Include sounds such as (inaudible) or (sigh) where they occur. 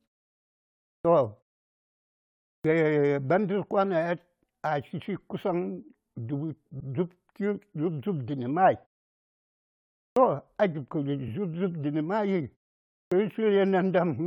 toh (hesitation) bandər kwano a shishi kusan dubu dzub dzub dəni mayi toh a gip kə dzub dzub dəni mayes kə yir sule nandam həŋ